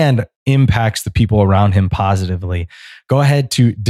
and impacts the people around him positively. Go ahead to